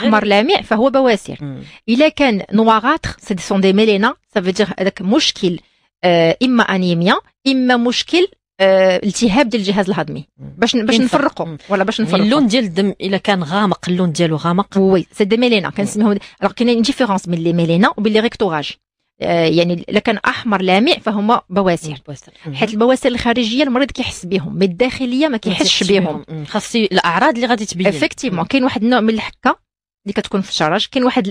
احمر لامع فهو بواسير الا كان نواغاتر سي سون دي ميلينا سافو هذاك مشكل آه، اما انيميا اما مشكل آه، التهاب ديال الجهاز الهضمي باش باش نفرقوا ولا باش يعني نفرقوا اللون ديال الدم الا كان غامق اللون ديالو غامق وي سي دي ميلينا كنسميهم كاين ديفيرونس بين لي ميلينا وبين لي ريكتوراج آه، يعني الا كان احمر لامع فهما بواسير حيت البواسير الخارجيه المريض كيحس بهم مي الداخليه ما كيحسش بهم خاص الاعراض اللي غادي تبين افكتيفمون كاين واحد النوع من الحكه اللي كتكون في الشراج كاين واحد